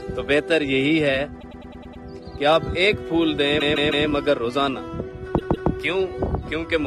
तो बेहतर यही है कि आप एक फूल दें मगर रोजाना क्यों क्योंकि